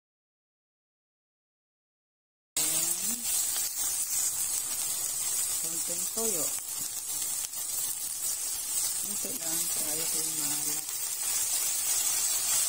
Contentoyo. Untuk langkah yang malam.